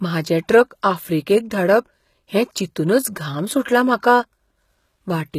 म्हाजे ट्रक आफ्रिकेक धाडप हें चिंतूनच घाम सुटला म्हाका.